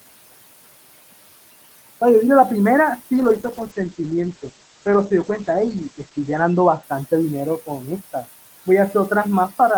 O sea, yo diría la primera sí lo hizo con sentimiento, pero se dio cuenta, hey, estoy ganando bastante dinero con esta voy a hacer otras más